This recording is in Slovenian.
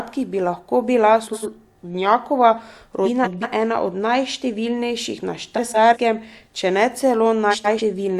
bi lahko bila Slodnjakova rodbina ena od najštevilnejših na Štajerskem, če ne celo najštevilnejša.